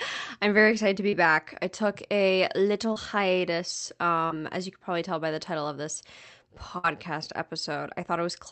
I'm very excited to be back. I took a little hiatus, um, as you can probably tell by the title of this podcast episode. I thought it was